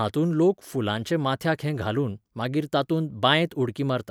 हातूंत लोक फुलांचें माथ्याक हें घालून, मागीर तातूंत, बायंत, उडकी मारतात